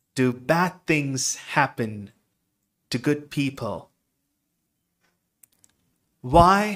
do bad things happen to good people? Why